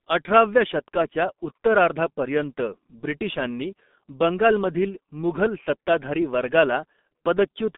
अठराव्या शतकाच्या उत्तरार्धापर्यंत ब्रिटिशांनी बंगालमधील मुघल सत्ताधारी वर्गाला पदच्युत